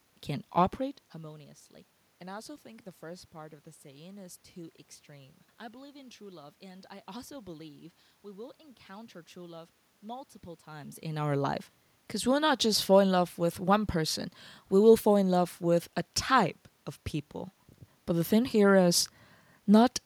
can operate harmoniously. And I also think the first part of the saying is too extreme. I believe in true love, and I also believe we will encounter true love multiple times in our life. Because we'll not just fall in love with one person, we will fall in love with a type of people. But the thing here is, not